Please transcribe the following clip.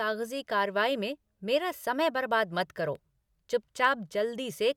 कागज़ी कार्रवाई में मेरा समय बर्बाद मत करो। चुपचाप जल्दी से